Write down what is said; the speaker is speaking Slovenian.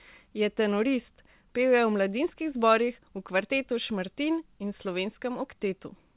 Je tenorist, pel je v mladinskih zborih, v kvartetu Šmartin in Slovenskem oktetu.